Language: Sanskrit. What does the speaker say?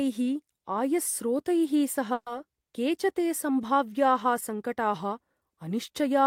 आयस्रोतैः सह के च ते सम्भाव्याः सङ्कटाः अनिश्चयाः